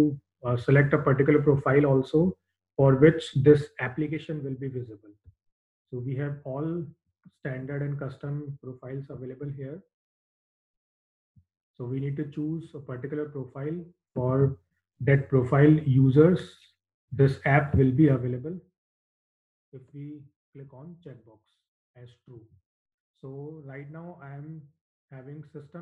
uh, select a particular profile also for which this application will be visible. So we have all standard and custom profiles available here. So we need to choose a particular profile for that profile users, this app will be available if we click on checkbox as true. So right now I am having system